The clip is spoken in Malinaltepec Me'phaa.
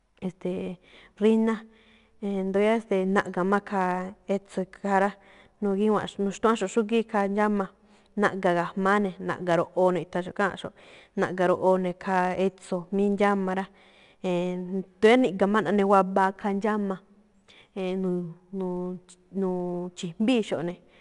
e̱ste̱e̱ ríná. Éndo̱ yáá naꞌga̱ máꞌ khaa etso̱ khaa rá, nu̱gíwa̱nxo̱ꞌ nu̱xtuáꞌánxo̱ꞌ xúgíí khaa ndxáma naꞌga̱ ga̱jma̱á ne̱, naꞌga̱ro̱ꞌoo ne̱, e̱tha̱nxo̱ꞌ kháanꞌxo̱ꞌ. Naꞌga̱ro̱ꞌoo ne̱ khaa etso̱ jmí ndxáma rá. E̱e̱n, ndóo yáá niꞌga̱ máꞌ ne̱ naꞌnewabaa khaa ndxáma. nu̱u̱-nu̱u̱-nu̱u̱-chi̱jmbíixo̱ꞌ ne̱